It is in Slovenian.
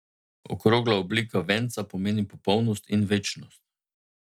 Okrogla oblika venca pomeni popolnost in večnost.